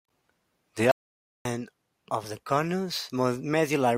The end of the conus medullaris